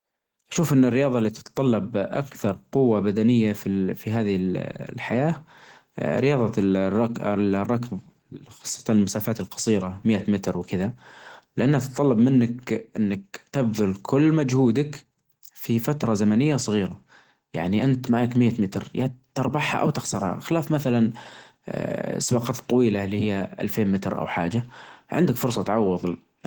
والله شوف انه يعني بيت سمبل بسيط بحديقة صغيرة دورين دور مثلا للنوم ودور للمعيشة دور فقط مخصص للنوم الدور العلوي هذا فقط مخصص للنوم الدور الأرظي للمعيشة وللمطبخ الحياة والتلفزيون يكون في مثلا العاب او بلاي ستيشن او شيء يكون في مساحة واسعة